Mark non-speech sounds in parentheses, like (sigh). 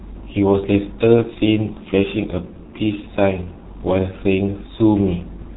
he was (unintelligible) seen flashing A peace sign while saying sue me